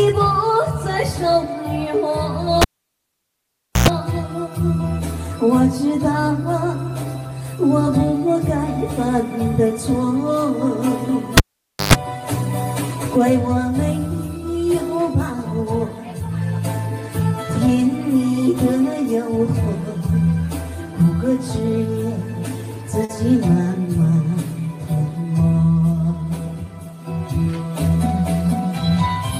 你不再属于我，我知道我不该犯的错，怪我没有把握，因你的诱惑，苦过只有自己慢慢。